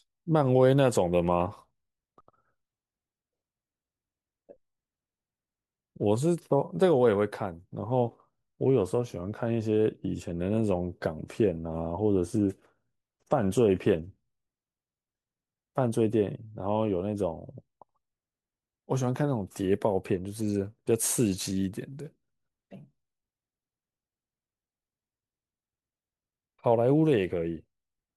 漫威那种的吗？我是说，这个我也会看，然后我有时候喜欢看一些以前的那种港片啊，或者是犯罪片、犯罪电影，然后有那种我喜欢看那种谍报片，就是比较刺激一点的，好莱坞的也可以，